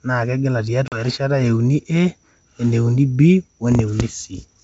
na kegela tiatua irishat IIIA, IIIB,o,IIIC.